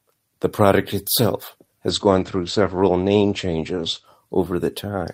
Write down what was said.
The product itself has gone through several name changes over the time.